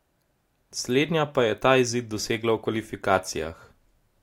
Slednja pa je ta izid dosegla v kvalifikacijah.